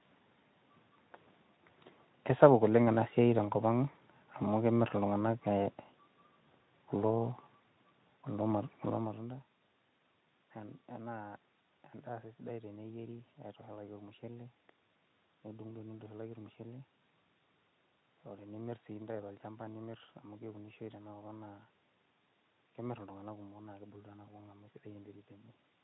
esapuk oleng ena siai tenkop ang amu kemir iltunganak kulo matunda. naa edaa sii sidai teneyieri aitushulaki ormushele, nidungidung nitushulaki ormushele, ashu aatenimir sii nintayu tolchampa, amu keunishoi sii, tenakop ang, naa kemir iltunganak kumok kulo nganayio. neeku idim